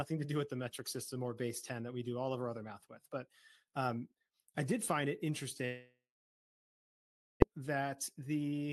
nothing to do with the metric system or base 10 that we do all of our other math with but um, i did find it interesting that the